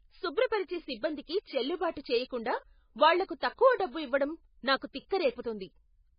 శుభ్రపరిచే సిబ్బందికి చెల్లుబాటు చేయకుండా వాళ్లకు తక్కువ డబ్బు ఇవ్వడం నాకు తిక్క రేపుతుంది.